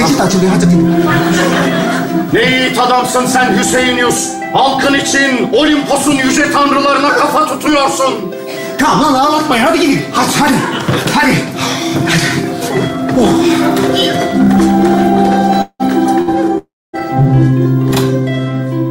Geçit açılıyor. Hadi gidin. Ne yiğit adamsın sen Hüseyin Yusuf. Halkın için Olimpos'un yüce tanrılarına kafa tutuyorsun. Tamam lan ağlatmayın. Hadi gidin. Hadi, hadi. Hadi. hadi. Oh.